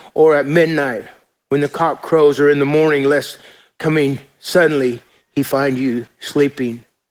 or at midnight, when the cock crows, or in the morning, lest coming suddenly he find you sleeping.